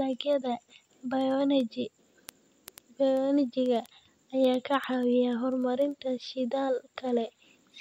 Dalagyada bioenergy-ga ayaa ka caawiya horumarinta shidaal kale,